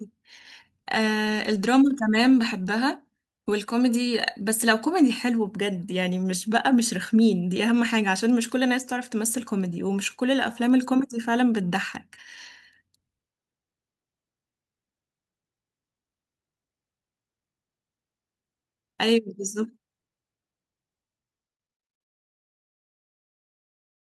آه الدراما كمان بحبها والكوميدي بس لو كوميدي حلو بجد يعني مش بقى مش رخمين دي أهم حاجة عشان مش كل الناس تعرف تمثل كوميدي ومش كل الأفلام الكوميدي فعلا بتضحك أيوة بالظبط